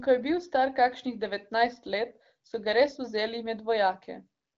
ko je bil star kakšnih devetnajst let, so ga res vzeli med vojake.